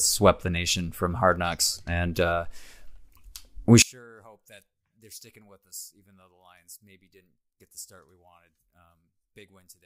swept the nation from Hard Knocks, and uh, we sure hope that they're sticking with us, even though the Lions maybe didn't get the start we wanted. Um, big win